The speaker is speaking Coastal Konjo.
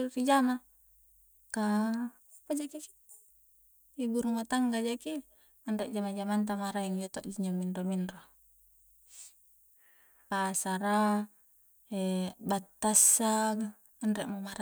ri jama ka apa jaki kitte ibu rumah tangga jaki anre jama-jamangta maraeng injo to'ji injo minro-minro pasara battassang anre mo